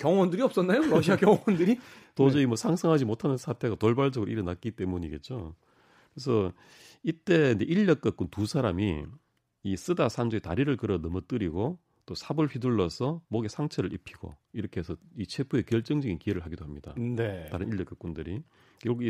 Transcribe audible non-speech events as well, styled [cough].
경호원들이 없었나요? 러시아 경호원들이? [laughs] 도저히 뭐 상상하지 못하는 사태가 돌발적으로 일어났기 때문이겠죠. 그래서 이때 인력거군 두 사람이 이 쓰다 산조의 다리를 걸어 넘어뜨리고 또 삽을 휘둘러서 목에 상처를 입히고 이렇게 해서 이체포에 결정적인 기회를 하기도 합니다. 네. 다른 인력극군들이 결국 이